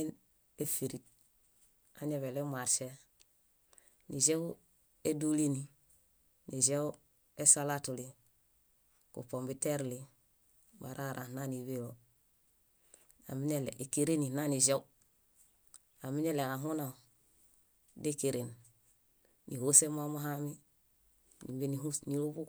efirit. amiñaḃailew marŝe niĵew édulini, neĵew esalatuli, kupombiteruli, barara nna níḃelo. Amnelew ékereni nna niĵew. Amiñaɭew ahuneu, dékeren níhosen mma muhami nímbenihus niluḃũ